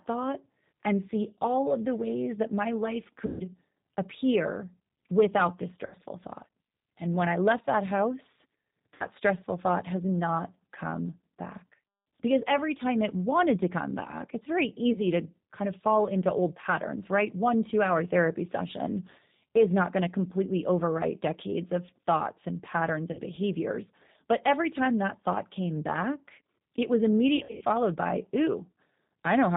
thought and see all of the ways that my life could appear without this stressful thought. And when I left that house, that stressful thought has not come back. Because every time it wanted to come back, it's very easy to kind of fall into old patterns, right? One two hour therapy session is not going to completely overwrite decades of thoughts and patterns behaviors. But every time that thought came back, it was immediately followed by, ooh, I know